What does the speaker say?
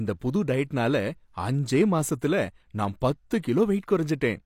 இந்த புது டயட்னால அஞ்சே மாசத்துல நான் பத்து கிலோ வெயிட் குறஞ்சுட்டேன்.